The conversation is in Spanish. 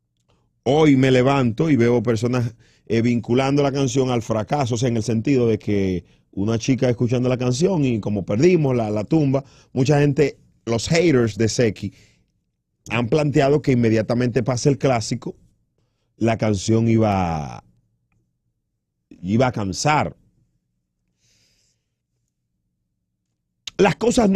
Hoy me levanto y veo personas eh, vinculando la canción al fracaso, en el sentido de que una chica escuchando la canción y como perdimos la, tumba, mucha gente, los haters de Seki, han planteado que inmediatamente pase el clásico, la canción iba, iba a cansar Las cosas no